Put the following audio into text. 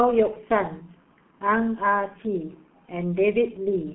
Yoke San Ang Ah Tee and David Lee